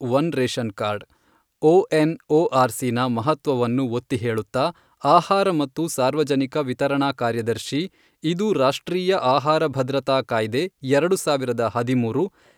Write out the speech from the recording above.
one ration card, ಒಎನ್ಒಆರ್ಸಿನ ಮಹತ್ವವನ್ನು ಒತ್ತಿಹೇಳುತ್ತಾ, ಆಹಾರ ಮತ್ತು ಸಾರ್ವಜನಿಕ ವಿತರಣಾ ಕಾರ್ಯದರ್ಶಿ, ಇದು ರಾಷ್ಟ್ರೀಯ ಆಹಾರಭದ್ರತಾ ಕಾಯ್ದೆ, ಎರಡು ಸಾವಿರದ ಹದಿಮೂರು,